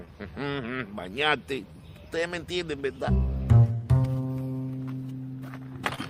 bañarte. Ustedes me entienden, ¿verdad?